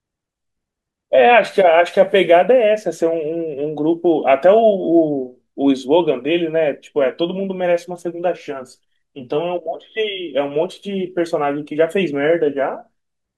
É, acho que, acho que a pegada é essa, ser um, um, um grupo. Até o, o, o slogan dele, né? Tipo, é todo mundo merece uma segunda chance. Então é um monte de, é um monte de personagem que já fez merda já